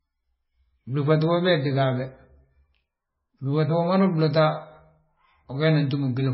blúfat bo baadu ga habe. Blúfat bo umada blota ugeenan ntuḿ gwili